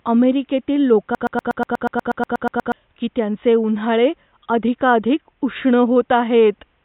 अमेरिकेतील लोकांना की त्यांचे उन्हाळे अधिकाधिक उष्ण होत आहेत.